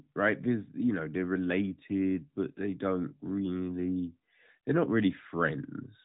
right? There's you know they're related, but they don't really. They're not really friends,